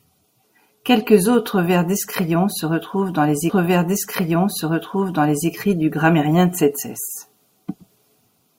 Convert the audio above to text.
Quelques autres vers d'Eschrion se retrouvent dans les écrits du grammairien Tzétzès.